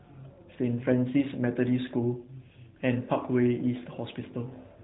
Saint Francis Methodist School and Parkway East